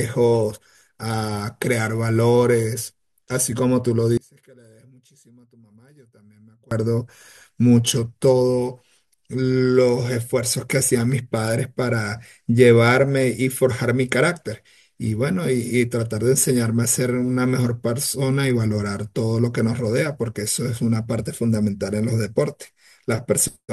reflejos, a crear valores, así como tú lo dices que le des muchísimo a tu mamá, yo también me acuerdo mucho todos los esfuerzos que hacían mis padres para llevarme y forjar mi carácter. Y bueno, y, y tratar de enseñarme a ser una mejor persona y valorar todo lo que nos rodea, porque eso es una parte fundamental en los deportes. Las personas